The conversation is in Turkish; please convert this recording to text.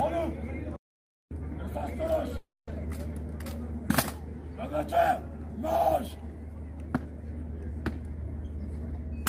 Oğlum! Esas duruş! Nöbeti! Marş!